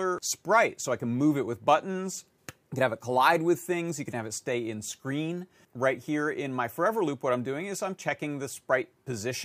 Sprite. So I can move it with buttons. You can have it collide with things. You can have it stay in screen. Right here in my forever loop, what I'm doing is I'm checking the sprite position